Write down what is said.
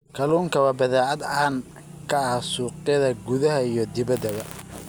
Kalluunku waa badeecad caan ka ah suuqyada gudaha iyo dibaddaba.